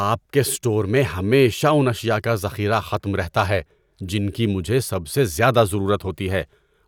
آپ کے اسٹور میں ہمیشہ ان اشیاء کا ذخیرہ ختم رہتا ہے جن کی مجھے سب سے زیادہ ضرورت ہوتی ہے